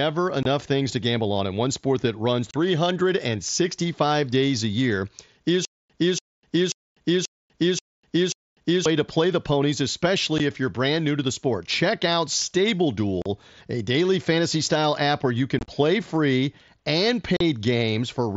never enough things to gamble on, and one sport that runs 365 days a year is way to play the ponies, especially if you're brand new to the sport. Check out Stable Duel, a daily fantasy style app where you can play free and paid games for